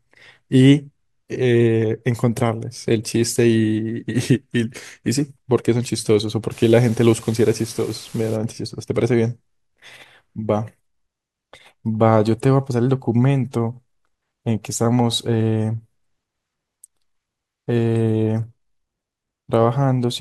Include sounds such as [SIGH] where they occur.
y eh, encontrarles el chiste y, [LAUGHS] y, y, y sí, por qué son chistosos o por qué la gente los considera chistosos, medianamente chistosos. ¿Te parece bien? Va. Va, yo te voy a pasar el documento en que estamos eh, eh, trabajando,